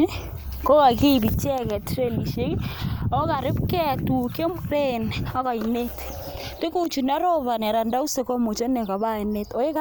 ko kokiib icheket relishek oo karubke tukuk chemuren ak oinet, tukuchu ndoroboni anan ndouse komuche inee kobaa oinet oo